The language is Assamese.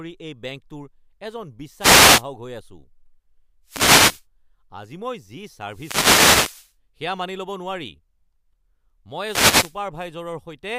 ধৰি এই বেংকটোৰ এজন বিশ্বাসী গ্ৰাহক হৈ আছোঁ, কিন্তু আজি মই যি ছাৰ্ভিছ পালো, সেয়া মানি লব নোৱাৰি। মই এজন ছুপাৰভাইজৰৰ সৈতে